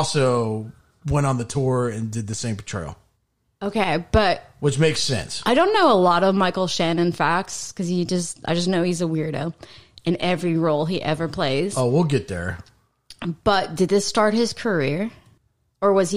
also went on the tour and did the same portrayal. Okay, but which makes sense. I don't know a lot of Michael Shannon facts because he just I just know he's a weirdo in every role he ever plays. Oh, we'll get there. But did this start his career, or was